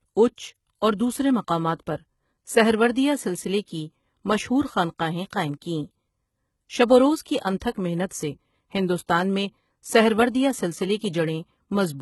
اُوچ اور دوسرے مقامات پر سہروردیہ سلسلے کی مشہور خانقاہیں قائم کیں شب و روز کی انتھک محنت سے ہندوستان میں سہروردیہ سلسلے کی جڑیں مضبوط